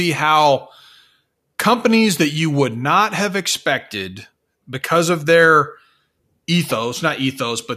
how, companies that you would not have expected because of their ethos, not ethos, but